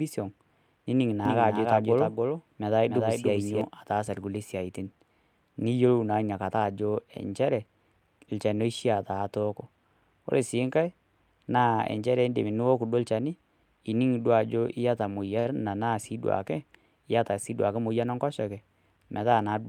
pisiong nining nake ajo itagolo metaa idup sii ainyio ataasa rkulie siatin. niyiolou taa inakata ajo nchere olchani oishaa taa itoko ,ore sii nkae naa nchere indim sii niok lchani nining naa ajo iyata moyian ,iyata duake moyian enkoshoke metaa